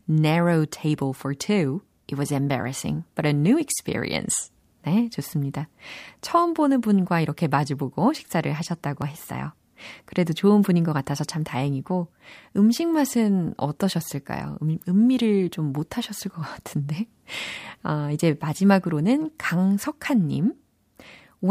narrow table for two. It was embarrassing, but a new experience. 네, 좋습니다. 처음 보는 분과 이렇게 마주보고 식사를 하셨다고 했어요. 그래도 좋은 분인 것 같아서 참 다행이고, 음식 맛은 어떠셨을까요? 음, 음미를 좀 못하셨을 것 같은데. 어, 이제 마지막으로는 강석한님. When